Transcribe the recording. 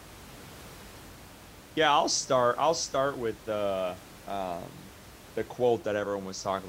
Yeah, I'll start. I'll start with the um, the quote that everyone was talking